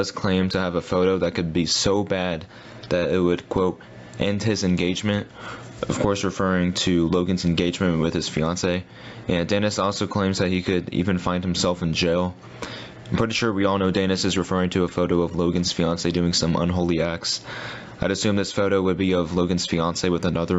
claim to have a photo that could be so bad that it would, quote, end his engagement, of course, referring to Logan's engagement with his fiance. And Danis also claims that he could even find himself in jail. I'm pretty sure we all know Danis is referring to a photo of Logan's fiance doing some unholy acts. I'd assume this photo would be of Logan's fiance with another